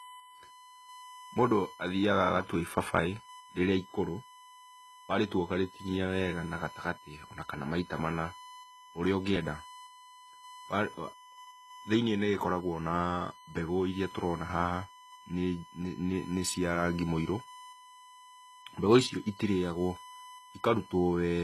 Mũndũ athiyaga agatua ibabaĩ rĩrĩa ikũrũ, warĩtua ũkarĩtinia wega na gatagatĩ ona kana maita mana, ũrĩa ũngĩenda. Thĩinĩ n ĩrĩkoragwo na mbegũ iria tũrona haha, nĩcia rangi mũirũ mbegũ icio itirĩyagwo, ikarutwo